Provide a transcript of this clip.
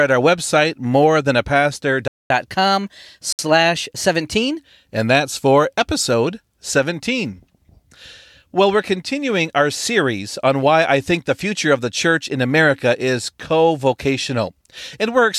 at our website, morethanapastor.com slash 17, and that's for episode 17. Well, we're continuing our series on why I think the future of the church in America is co vocational. And we're